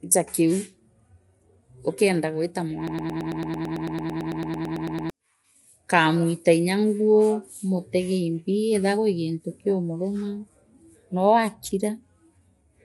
ja kiu ukenda gwita mwahour ukamuita nya nguu umutege imbi ethia kwi gintu kiumuruma noo akira